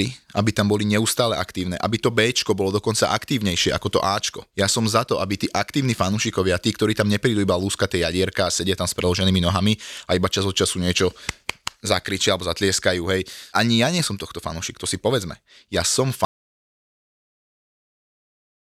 aby tam boli neustále aktívne, aby to B bolo dokonca aktívnejšie ako to Ačko. Ja som za to, aby tí aktívni fanúšikovia, tí, ktorí tam neprídu iba lúskate jadierka a sedia tam s preloženými nohami a iba čas od času niečo zakričia alebo zatlieskajú, hej. Ani ja nie som tohto fanúšik, to si povedzme. Ja som